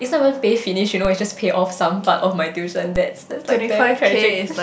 it's not going to pay finish you know it's just pay off some part of my tuition that like damn tragic